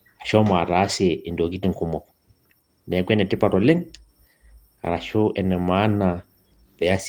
ashomo ataasie intokitin kumok .Neeku ene tipat oleng arashu ene maana peasi